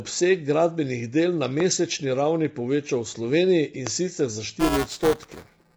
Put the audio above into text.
obseg gradbenih del na mesečni ravni povečal v Sloveniji, in sicer za štiri odstotke.